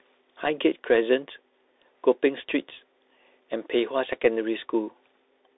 Highgate Crescent Gopeng Street and Pei Hwa Secondary School